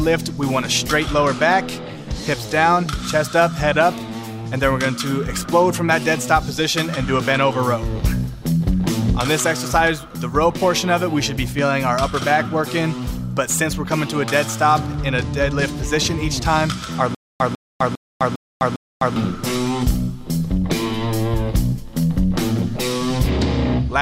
deadlift. We want a straight lower back, hips down, chest up, head up, and then we're going to explode from that dead stop position and do a bent over row. On this exercise, the row portion of it, we should be feeling our upper back working, but since we're coming to a dead stop in a deadlift position each time, our lower